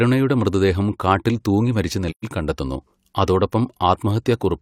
കരുണയുടെ മൃതദേഹം കാട്ടിൽ തൂങ്ങിമരിച്ച നിലയിൽ കണ്ടെത്തുന്നു, അതോടൊപ്പം ആത്മഹത്യക്കുറിപ്പും